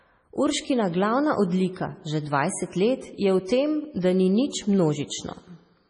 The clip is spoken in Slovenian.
Urškina glavna odlika, že dvajset let, je v tem, da ni nič množično.